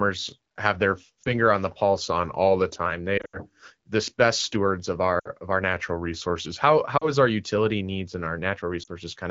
farmers have their finger on the pulse on all the time. They are the best stewards of our of our natural resources. How how is our utility needs and our natural resources kind